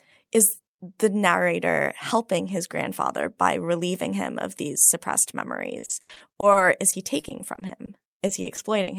is the narrator helping his grandfather by relieving him of these suppressed memories, or is he taking from him? Is he exploiting